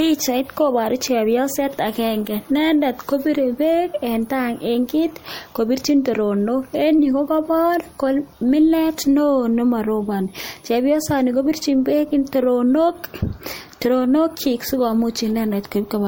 Pichait koboru chebioset akeng'e, inendet koboru beek en kiit koborchin teronok, en yuu kokobor komilet neoo nemorkboni, chebiosani koborchin beek teronok, teronokyik sikomuch inendet koib kobaa